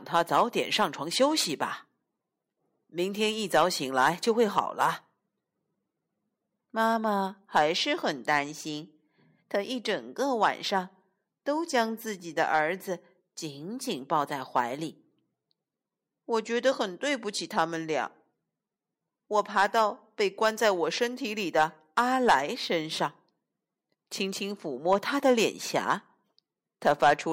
他早点上床休息吧，明天一早醒来就会好了。妈妈还是很担心，她一整个晚上都将自己的儿子紧紧抱在怀里。我觉得很对不起他们俩。我爬到被关在我身体里的阿莱身上，轻轻抚摸他的脸颊。他发出